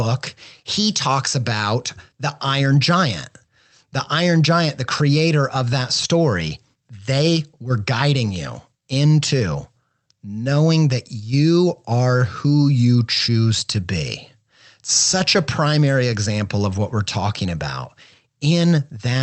book, he talks about the Iron Giant. The Iron Giant, the creator of that story, they were guiding you into knowing that you are who you choose to be. Such a primary example of what we're talking about. In that